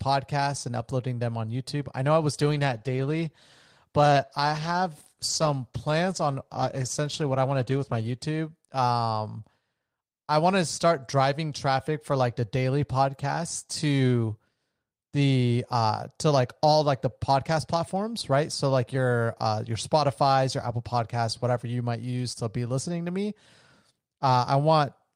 podcasts and uploading them on YouTube. I know I was doing that daily, but I have some plans on uh, essentially what I want to do with my YouTube. Um, I want to start driving traffic for like the daily podcast to the uh to like all like the podcast platforms, right? So like your uh your Spotify's, your Apple Podcasts, whatever you might use to be listening to me. Uh, I want